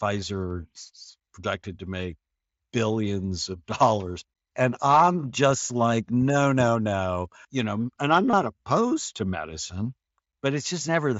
Pfizer projected to make billions of dollars. And I'm just like, no, no, no. You know, and I'm not opposed to medicine, but it's just never the